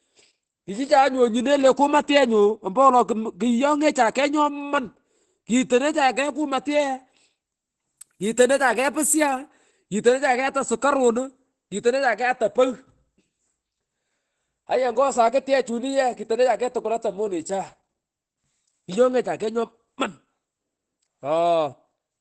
yenyu ompowolo kuyongecha kegh ata skarunu, kitonecha kegh ata pogh aya ngo sakuti chini ye kitonecha kegh tuka ata monecha kuyongecha kegh nyoman ooh